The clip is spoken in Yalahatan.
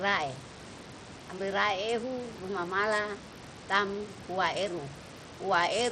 amrirae ehu ruma mala tam hua eru, waeru